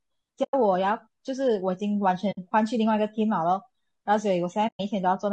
叫我要，就是我已经完全换去另外一个 team 了咯。然后所以我现在一天都要做那